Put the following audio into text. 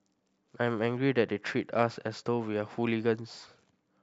I'm angry that they treat us as though we are hooligans